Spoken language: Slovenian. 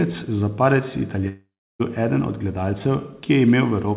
za padec Italijana bil eden od gledalcev, ki je imel v